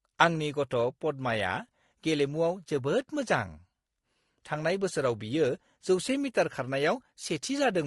आंनि गथ' पद्माया गेलेमुआव जोबोद मोजां। थांनाय बोसोराव बियो 100 मिटार खारनायाव सेथि जादोंमोन।